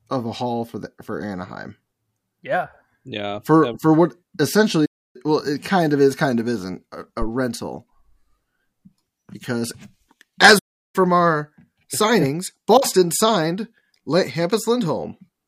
of a haul for the for Anaheim. Yeah. Yeah. For yeah. for what essentially well it kind of is kind of isn't a, a rental because as from our signings, Boston signed Hampus Lindholm.